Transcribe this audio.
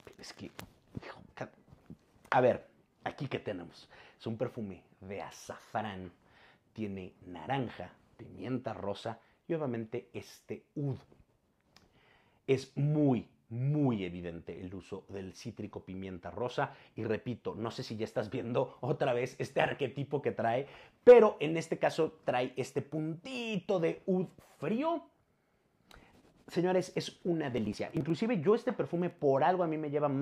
es que, hijo, a ver, aquí que tenemos, es un perfume de azafrán, tiene naranja, pimienta rosa y obviamente este UD. Es muy, muy evidente el uso del cítrico pimienta rosa y repito, no sé si ya estás viendo otra vez este arquetipo que trae, pero en este caso trae este puntito de ud frío. Señores, es una delicia. Inclusive yo este perfume por algo a mí me lleva